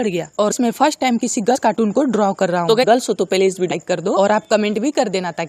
गया और गाइस मैं फर्स्ट टाइम किसी गर्ल्स कार्टून को ड्रॉ कर रहा हूँ तो गाइस गर्ल्स हो तो पहले इस वीडियो लाइक कर दो और आप कमेंट भी कर देना ताकि